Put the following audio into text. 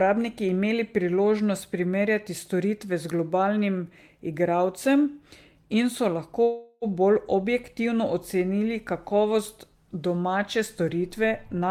uporabniki imeli priložnost primerjati storitve z globalnim igralcem in so lahko bolj objektivno ocenili kakovost domače storitve, nam